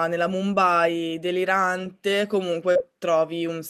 nella Mumbai delirante comunque trovi un